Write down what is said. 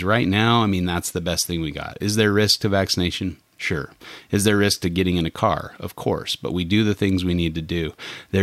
right now i mean that's the best thing we got is there risk to vaccination Sure. Is there risk to getting in a car? Of course, but we do the things we need to do. There's